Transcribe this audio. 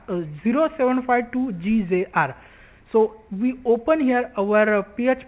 0752GJR. So we open here our uh, PHP